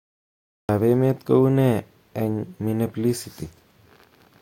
emet kounee eng Minneapiliscity